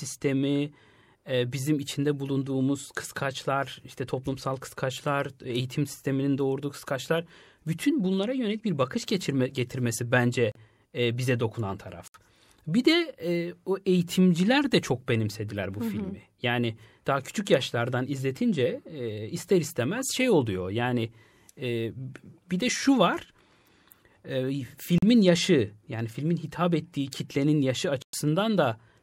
sistemi, e, bizim içinde bulunduğumuz kıskaçlar, işte toplumsal kıskaçlar, eğitim sisteminin doğurduğu kıskaçlar bütün bunlara yönelik bir bakış geçirme, getirmesi bence e, bize dokunan taraf. Bir de e, o eğitimciler de çok benimsediler bu hı hı. filmi. Yani daha küçük yaşlardan izletince ister istemez şey oluyor. Yani bir de şu var. filmin yaşı yani filmin hitap ettiği kitlenin yaşı açısından da